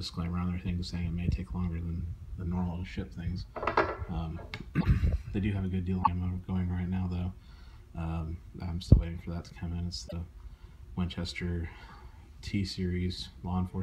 disclaimer on their thing saying it may take longer than, the normal to ship things. Um, they do have a good deal ammo going right now, though. Um, I'm still waiting for that to come in. It's the Winchester T-Series Law